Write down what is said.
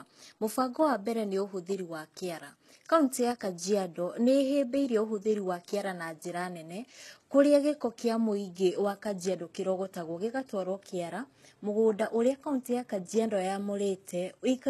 Mũbango wa mbere nĩ ũhũthĩri wa kĩara. Kauntĩ ya Kajiando nĩ ĩhĩmbĩirie ũhũthĩri wa kĩara na njĩra nene, kũrĩa gĩko kĩa mũingĩ wa Kajiando kĩrogotagwo gĩgatwarwo kĩara, mũgũnda ũrĩa kauntĩ ya kajiando yamũrĩte, wĩikagio